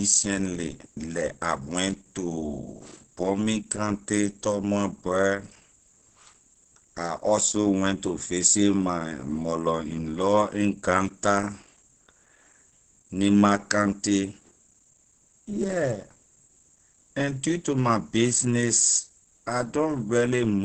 recently like I went to bomi county tubmanburg I also went to visit my mother in law in ganta nimba county yeah and due to my business I don’t really